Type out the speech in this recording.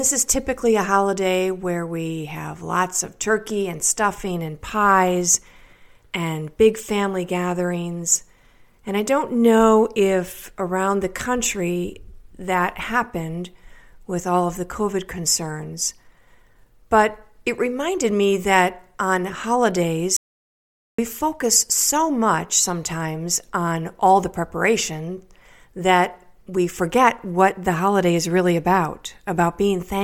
this is typically a holiday where we have lots of turkey and stuffing and pies and big family gatherings. And I don't know if around the country that happened with all of the COVID concerns, but it reminded me that on holidays, we focus so much sometimes on all the preparation that we forget what the holiday is really about about being